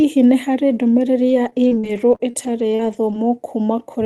Hihi nĩ harĩ ndũmĩrĩri ya i-mīrū itarĩ yaathomwo kuuma kũrĩ